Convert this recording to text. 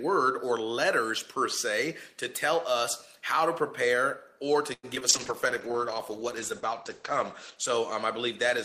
word or letters per se to tell us how to prepare or to give us some prophetic word off of what is about to come. So um, I believe that is